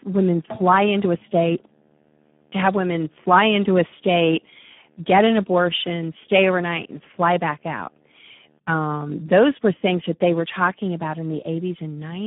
women fly into a state, to have women fly into a state, get an abortion, stay overnight, and fly back out. Um, those were things that they were talking about in the 80s and